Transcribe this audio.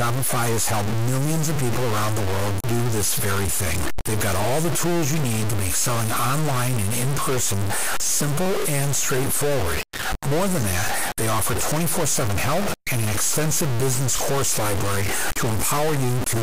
Shopify has helped millions of people around the world do this very thing. They've got all the tools you need to make selling online and in person simple and straightforward. More than that, they offer 24 7 help and an extensive business course library to empower you to